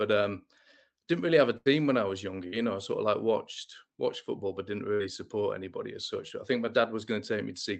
But um, didn't really have a team when I was younger, you know, I sort of like watched watched football, but didn't really support anybody as such. I think my dad was going to take me to see